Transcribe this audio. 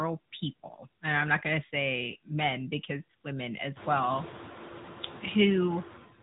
people, and I'm not going to say men because women as well, who